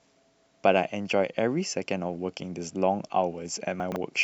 but I enjoy every second of working these long hours at my workshop